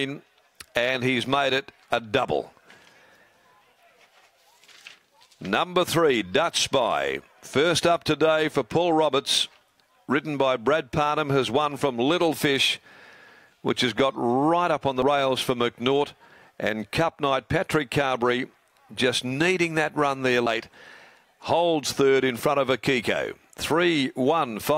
and he's made it a double. Number three, Dutch Spy. First up today for Paul Roberts, ridden by Brad Parnham, has won from Little Fish which has got right up on the rails for McNaught. And Cup Night, Patrick Carberry just needing that run there late. Holds third in front of Akiko. Three, one, five,